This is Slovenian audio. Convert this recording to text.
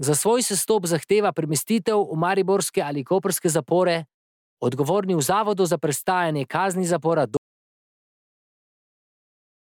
Za svoj sestop zahteva premestitev v mariborske ali koprske zapore, odgovorni v Zavodu za prestajanje kazni zapora Dob izjav.